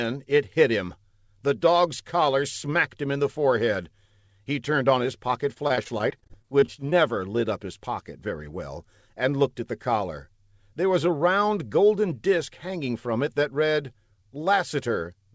it hit him. The dog's collar smacked him in the forehead. He turned on his pocket flashlight, which never lit up his pocket very well, and looked at the collar. There was a round golden disk hanging from it that read, Lassiter,